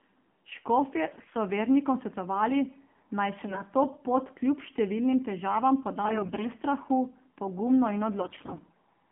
Škofje so vernikom svetovali, naj se na to pot kljub številnim težavam podajo brez strahu, pogumno in odločno.